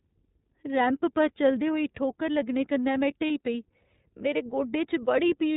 Ramp पर चलदे होई ठोकर लग्गने कन्नै में ढेई पेई। मेरे गोडे च बड़ी पीड़